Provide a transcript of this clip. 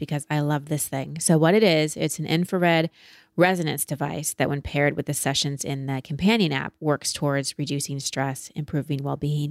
because I love this thing. So, what it is, it's an infrared resonance device that, when paired with the sessions in the companion app, works towards reducing stress, improving well being,